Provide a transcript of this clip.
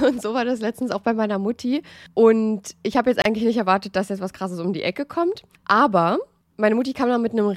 Und so war das letztens auch bei meiner Mutti. Und ich habe jetzt eigentlich nicht erwartet, dass jetzt was Krasses um die Ecke kommt. Aber meine Mutti kam dann mit einem